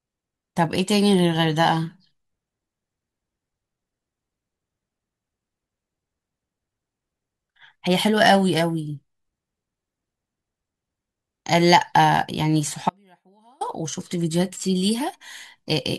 طب ايه تاني غير الغردقة هي حلوة قوي قوي قال لا آه، يعني صحابي وشفت فيديوهات كتير ليها إيه إيه،